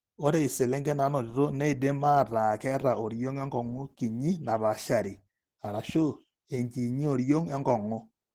Ore iselengen naanotito neidim aataa keeta oriong' enkong'u kiinyi napaashari (enchiinyi oriong' enkong'u)